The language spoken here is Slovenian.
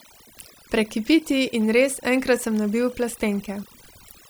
Prekipi ti in, res, enkrat sem nabil v plastenke.